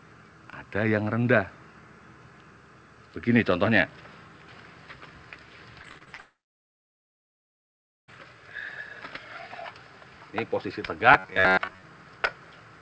ada yang rendah. Begini contohnya. Ini posisi tegak ya.